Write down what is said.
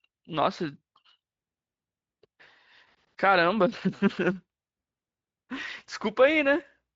Nossa, caramba. Desculpa aí, né?